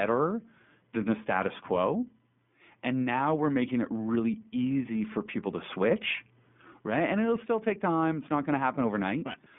better, than the status quo. And now we're making it really easy for people to switch right? And it'll still take time. It's not going to happen overnight. Right